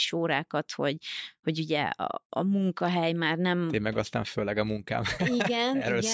is órákat, hogy, hogy ugye a, a munkahely már nem... Én meg aztán főleg a munkám. Igen, erről igen,